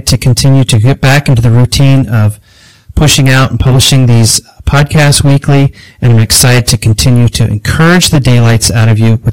to continue to get back into the routine of pushing out and publishing these podcasts weekly. And I'm excited to continue to encourage the daylights out of you with